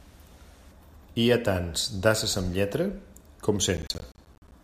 Hi ha tants d'ases amb lletra, com sense.